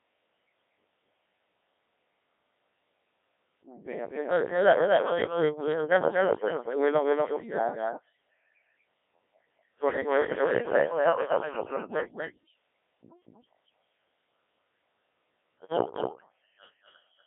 vea, pues no, ese, la verdad yo lo vi, tuve muchas ganas, pero pues no tuve la oportunidad, porque creo que por esa época me compré otro juego. ¿Cómo? O